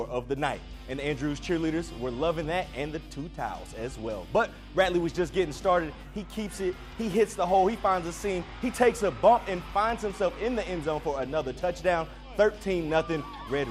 of the night. And the Andrews cheerleaders were loving that and the two towels as well. But Radley was just getting started. He keeps it, he hits the hole, he finds a seam, he takes a bump and finds himself in the end zone for another touchdown. 13 0 Red